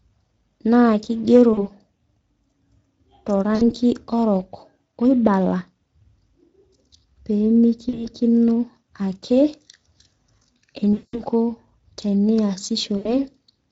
Naa kigero toranki orok oibala, pemikirikino ake, eninko teniasishore,